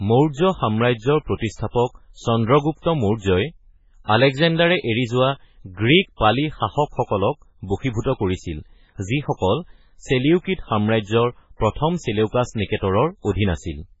মৌৰ্য সাম্ৰাজ্যৰ প্ৰতিষ্ঠাপক চন্দ্ৰগুপ্ত মৌৰ্যই আলেকজেণ্ডাৰে এৰি যোৱা গ্ৰীক পালি-শাসকসকলক বশীভূত কৰিছিল, যিসকল চেলেউকিড সাম্ৰাজ্যৰ ১ম চেলেউকাছ নিকেটৰৰ অধীন আছিল।